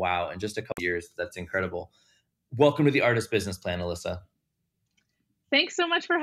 Wow, in just a couple years, that's incredible. Welcome to the Artist Business Plan, Alissa. Thanks so much for